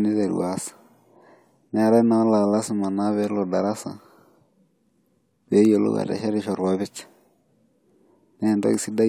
niteru aas. Neetae naa olaa lasima peyie elo darasa, peeyiolou aateshetisho irpapit. Naa entoki sidai